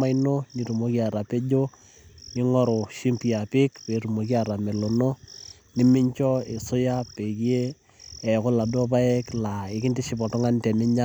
ino, nitumoki atapejo. Ning'oru shumbi apik petumoki atamelono, minincho isuya peyie eeku laduo paek laa enkindiship oltung'ani teninya,